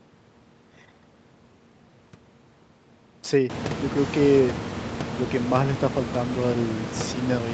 sí. Yo creo que lo que más le está faltando al cine de hoy